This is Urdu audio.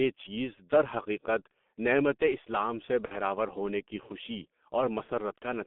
چیز درحقیقت نعمتِ اسلام سے بہرہ ور ہونے کی خوشی اور مسرت کا